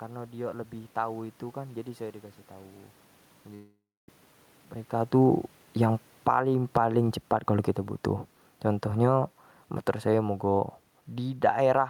kareno dio lebih tau itu kan sayo di kasih tau, mereka tu yang paling-paling cepat kalau kito butuh, contoh nyo motor sayo mogok di daerah,